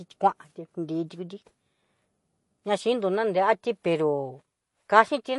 kuanti, nriuti kuti naxhinto na nriatí pero, kaxiti